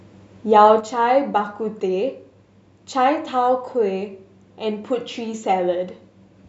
Yao Cai Bak Kut Teh chai tow kway and Putri Salad